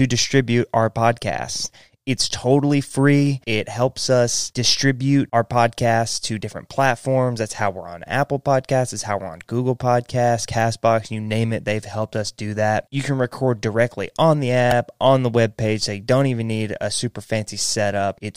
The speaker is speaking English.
distribute our podcasts. It's totally free. It helps us distribute our podcast to different platforms. That's how we're on Apple Podcasts, it's how we're on Google Podcasts, Castbox, you name it. They've helped us do that. You can record directly on the app, on the web page. So you don't even need a super fancy setup. It's